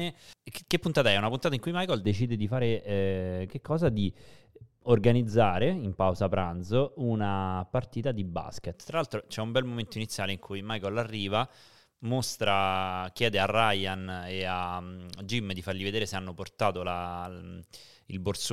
Che, che, puntata è? Una puntata in cui Michael decide di fare eh, che cosa? Di organizzare in pausa pranzo una partita di basket. Tra l'altro c'è un bel momento iniziale in cui Michael arriva, mostra, chiede a Ryan e a mm, Jim di fargli vedere se hanno portato la, mm, il borsone